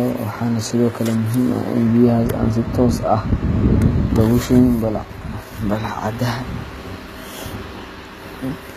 waxaana sidoo kale muhiim ah in biyahaas aan si toos ah loogu shubin bullaacadaha